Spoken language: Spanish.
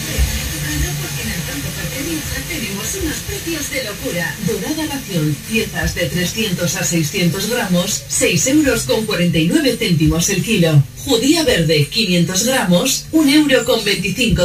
unos precios de locura. Dorada Ración, piezas de 300 a 600 gramos, 6 euros con 49 céntimos el kilo. Judía verde, 500 gramos, 1 euro con 25